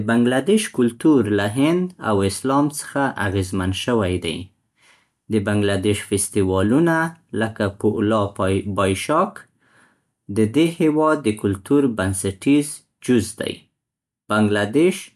بنګله دېش کلتور له هند او اسلام څخه اغیزمن شوی دی. د بنګله دېش فستیوالونه لکه پوئلا پا- بایشاک د دې هېواد د کلتور بنسټیز جز دی. بنګله دېش